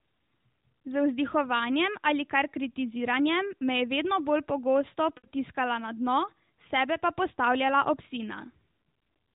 Z vzdihovanjem ali kar kritiziranjem me je vedno bolj pogosto potiskala na dno, sebe pa postavljala ob sina.